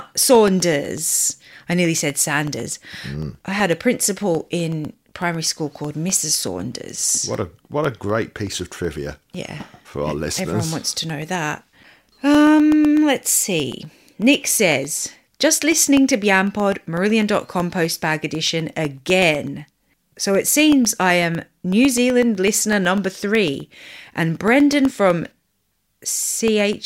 Saunders. I nearly said Sanders. Mm. I had a principal in primary school called Mrs. Saunders. What a what a great piece of trivia. Yeah. For our listeners. Everyone wants to know that. Um, let's see. Nick says, just listening to Bianpod Marillion.com Postbag Edition again. So it seems I am New Zealand listener number three, and Brendan from